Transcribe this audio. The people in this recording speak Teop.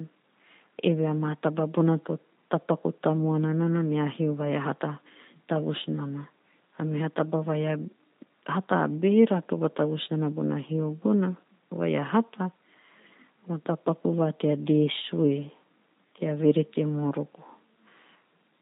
Eve a maa tababona to tapaku tamuana nanaa mea hio vai a hata tavus nana. A meha taba vai a hata a beera to vatavus nana bona hio bona. vai hata. a matapaku va tea dee sue. tea verete moroko.